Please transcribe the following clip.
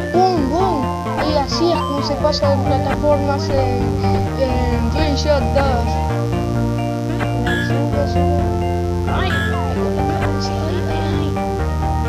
en plataformas en, en Twinshot 2.